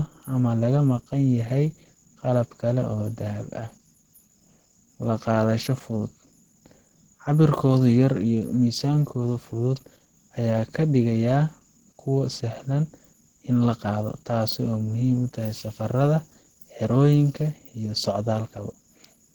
ama laga maqan yahay qalab kale oo dab lagu shido. La Qaadasho Fudud Cabbirkooda yar iyo miisaankooda fudud ayaa ka dhigaya kuwo sahlan in la qaato, taasoo muhiim u ah safarrada, xerooyinka, iyo socdaallada.